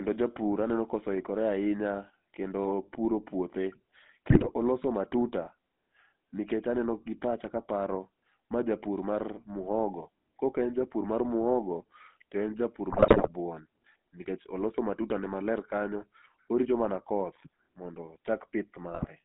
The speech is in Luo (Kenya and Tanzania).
kendo japur aneno koseikore ahinya kendo opuro puothe kendo oloso matuta nikech aneno gi pacha kaparo ma japur mar muhogo koken japur mar muhogo to en japur mar rabuon nikech oloso matutane maler kanyo orito mana koth mondo ochak pith mare.